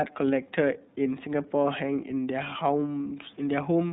art collector in Singapore hang in their in their homes